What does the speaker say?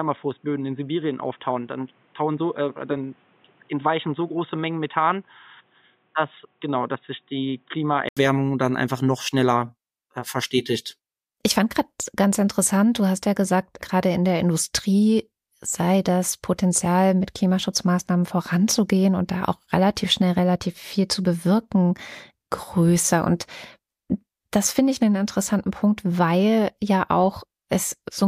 Permafrostböden in Sibirien auftauen, dann tauen so, äh, dann entweichen so große Mengen Methan, dass genau, dass sich die Klimaerwärmung dann einfach noch schneller äh, verstetigt. Ich fand gerade ganz interessant, du hast ja gesagt, gerade in der Industrie sei das Potenzial, mit Klimaschutzmaßnahmen voranzugehen und da auch relativ schnell relativ viel zu bewirken, größer. Und das finde ich einen interessanten Punkt, weil ja auch es so